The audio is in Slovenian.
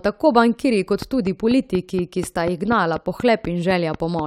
tako bankirji kot tudi politiki, ki sta jih gnala pohlep in želja po